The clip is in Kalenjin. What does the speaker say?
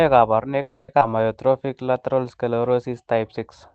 nee koborunoikab Amyotrophic lateral sclerosis type 6?